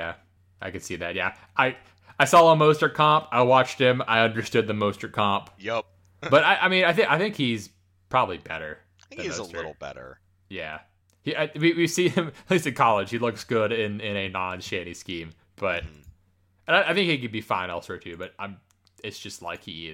yeah. I could see that, yeah. I I saw a Mostert comp. I watched him. I understood the Mostert comp. Yep but I, I mean, I think I think he's probably better. I think he's Oster. a little better. Yeah, he, I, we we see him at least in college. He looks good in in a non Shanny scheme, but mm-hmm. and I, I, think he could be fine elsewhere too. But I'm, it's just like he